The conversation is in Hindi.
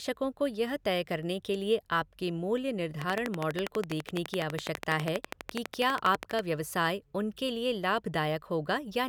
को यह तय करने के लिए आपके मूल्य निर्धारण मॉडल को देखने की आवश्यकता है कि क्या आपका व्यवसाय उनके लिए लाभदायक होगा या